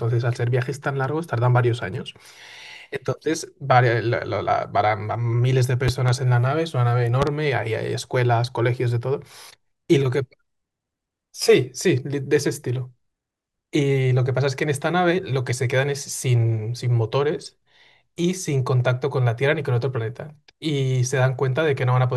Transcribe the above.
Entonces, al ser viajes tan largos, tardan varios años. Entonces, vari- la- la- la- varán- van miles de personas en la nave, es una nave enorme, ahí hay escuelas, colegios, de todo. Y lo que... Sí, sí, li- de ese estilo. Y lo que pasa es que en esta nave lo que se quedan es sin, sin motores y sin contacto con la Tierra ni con otro planeta. Y se dan cuenta de que no van a